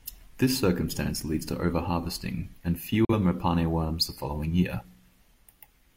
This circumstance leads to overharvesting, and fewer mopane worms the following year.